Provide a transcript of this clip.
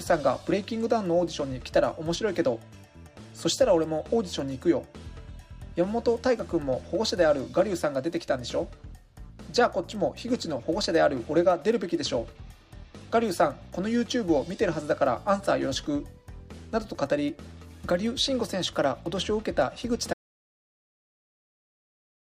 さんがブレイキングダウンのオーディションに来たら面白いけどそしたら俺もオーディションに行くよ山本大河君も保護者であるガリュウさんが出てきたんでしょじゃあこっちも樋口の保護者である俺が出るべきでしょガリュウさんこの YouTube を見てるはずだからアンサーよろしくなどと語り我流慎吾選手から脅しを受けた樋口武